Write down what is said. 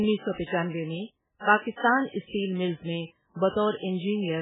انیسسوپچانوے میں Pakistan steel mills میں بطور انجینیئر